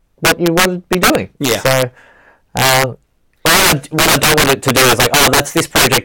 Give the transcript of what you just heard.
what you want to be doing. Yeah. So, um, what I what I don't want it to do is like, oh, that's this project